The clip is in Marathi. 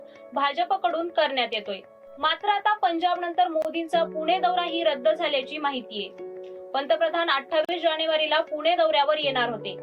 भाजपकडून करण्यात येतोय मात्र आता पंजाब नंतर मोदींचा पुणे दौरा ही रद्द झाल्याची माहिती आहे पंतप्रधान अठ्ठावीस जानेवारीला पुणे दौऱ्यावर येणार होते